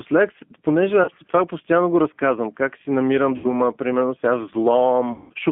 послед, понеже аз това постоянно го разказвам, как си намирам дума, примерно сега взлом,